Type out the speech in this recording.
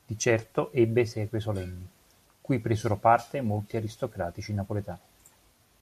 Di certo ebbe esequie solenni, cui presero parte molti aristocratici napoletani.